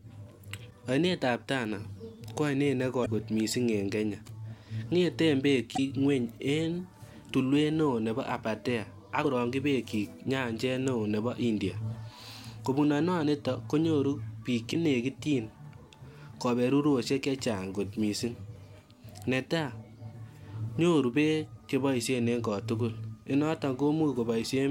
Ainetab Tana ko ainet nekoi mising en Kenya. Ngeten beekyik ngweny en tiluet neo nebo Aberdare ak korongyi beekyik nyanjet neo nebo India. Kubun ainonito konyoru biik che negityin kaberurusiek che chang kot mising. Neta konyoru beek cheboisien en kotugul nenoto komuch koboisien